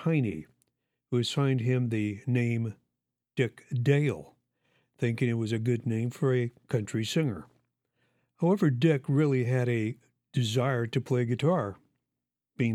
Tiny, who assigned him the name Dick Dale, thinking it was a good name for a country singer. However, Dick really had a desire to play guitar. Being